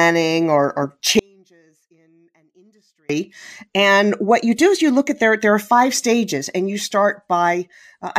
planning or, or, industry. And what you do is you look at there. There are five stages, and you start by uh,